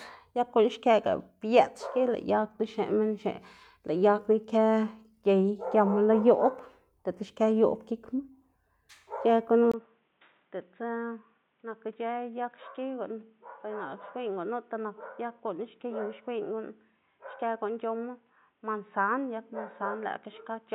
yag guꞌn xkëꞌga biëꞌts xki, lëꞌ yag knu xneꞌ minn xneꞌ minn lëꞌ yag knu ikë gey giama lo yoꞌb diꞌltsa xkuꞌn xkë yoꞌb gikma, ic̲h̲ë gunu diꞌltsa nak ic̲h̲ë yag xki guꞌn, bay naꞌ xwiyná gunuꞌta nak yag guꞌn xki yu xwiyná guꞌn xkë guꞌn c̲h̲owma, mansan yag mansan lëꞌkga xka